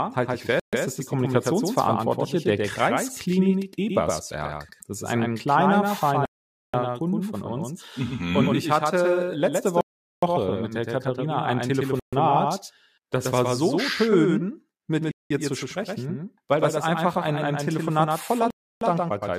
halte ich fest, dass die Kommunikationsverantwortliche der Kreisklinik Ebersberg. Das ist ein kleiner, feiner Kunde von uns. Mhm. Und ich hatte letzte Woche mit der Katharina ein Telefonat. Das war so schön, mit ihr zu sprechen, weil das einfach ein, ein Telefonat voller Dankbarkeit